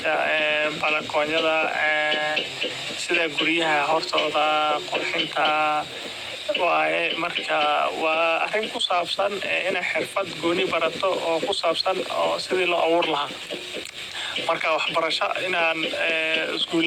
balcony sida guryaha hoostoda. Waarin kusabsan barashada xirfaad siida lobera gedaha. Waa ina skuul